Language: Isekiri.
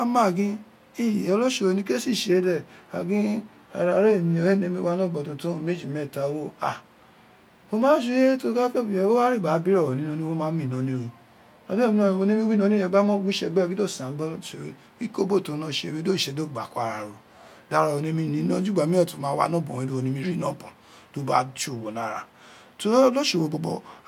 ama gin in olotsowo niko re sin tse de ara ee ni ee nemi wa ni obo to to orun moji muta we o a wo ma tse ire y to ka fiofo ro wo wa re gba ra bro ro ni mo ma iloliro wo mi mi wi iloli re gba mo gwitse gbe giri do san gbe teri ikobo ti o wino tse we do ritse do gba kuri ara ro da ara ro nemi ni ojo ugha mireen to ma wa mi obon di wo nemi ri ni oboy di wo ba tse owo in ara teri olotoiwo bo bo